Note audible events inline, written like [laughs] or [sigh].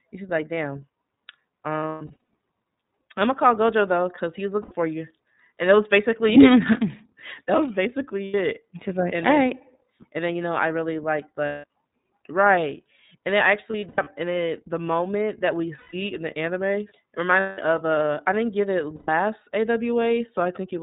And she's like, "Damn." Um, I'm gonna call Gojo though because he's looking for you, and that was basically [laughs] [laughs] that was basically it. She's like, and "All then, right. and then you know, I really like like right and then actually that and then the moment that we see in the anime it reminds of uh I didn't get it last AWA, so I think it